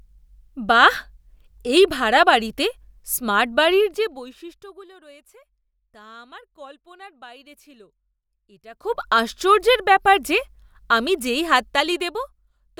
বাহ, এই ভাড়া বাড়িতে স্মার্ট বাড়ির যে বৈশিষ্ট্যগুলো রয়েছে তা আমার কল্পনার বাইরে ছিল। এটা খুব আশ্চর্যের ব্যাপার যে আমি যেই হাততালি দেব,